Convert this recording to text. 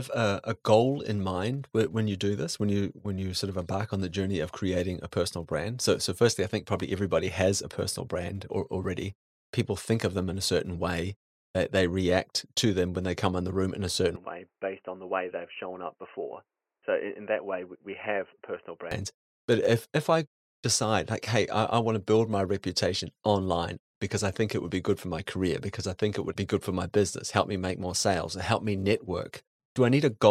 a, a, goal in mind when you do this? When you when you sort of embark on the journey of creating a personal brand? So so firstly, I think probably everybody has a personal brand or, already. People think of them in a certain way. They, they react to them when they come in the room in a certain way based on the way they've shown up before. So in, in that way, we have personal brands. But if if I decide like, hey, I, I want to build my reputation online, because I think it would be good for my career, because I think it would be good for my business, help me make more sales, help me network. Do I need a goal